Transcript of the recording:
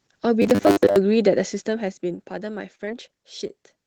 I'll be the first to agree that the system has been pardon my French shit